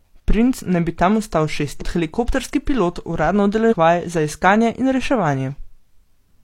Princ naj bi tam ostal šest kot helikopterski pilot uradno udeležil vaj za iskanje in reševanje.